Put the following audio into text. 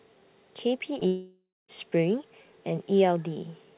K P SPRING and E L D